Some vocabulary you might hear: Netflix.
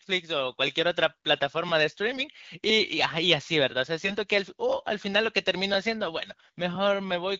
Netflix o cualquier otra plataforma de streaming y, y, ajá, y así, ¿verdad? O sea, siento que al, fi- o al final lo que termino haciendo, bueno, mejor me voy